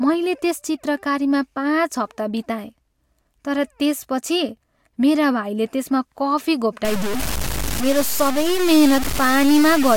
मैले त्यस चित्रकारीमा पाँच हप्ता बिताएँ तर त्यसपछि मेरा भाइले त्यसमा कफी घोप्ट्याइदिए। मेरो सबै मेहनत पानीमा गयो।